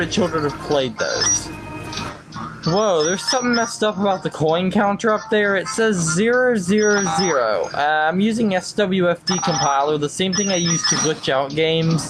the children have played those. Whoa, there's something messed up about the coin counter up there. It says 000. Uh, I'm using SWF decompiler, the same thing I use to glitch out games.